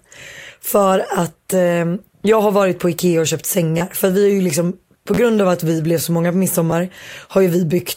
För att eh, jag har varit på Ikea och köpt sängar. För vi har ju liksom på grund av att vi blev så många på midsommar har ju vi byggt